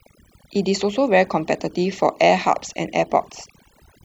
it is also very competitive for air hubs and airports